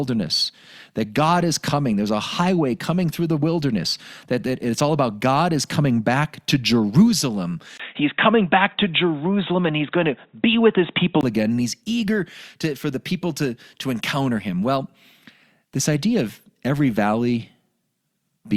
wilderness that god is coming there's a highway coming through the wilderness that, that it's all about god is coming back to jerusalem he's coming back to jerusalem and he's going to be with his people again and he's eager to, for the people to, to encounter him well this idea of every valley